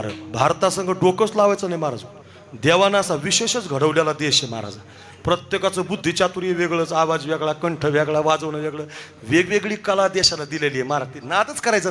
भारत भारतासंग डोकंच लावायचं नाही महाराज देवाना असा विशेषच घडवलेला देश आहे महाराज प्रत्येकाचं बुद्धिचातुर्य वेगळंच आवाज वेगळा कंठ वेगळा वाजवणं वेगळं वेगवेगळी कला देशाला दिलेली आहे महाराज नादच करायचं